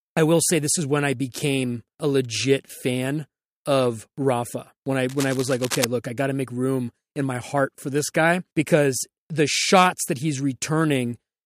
I will say this is when I became a legit fan of Rafa when I when I was like, okay, look, I got to make room in my heart for this guy because the shots that he's returning,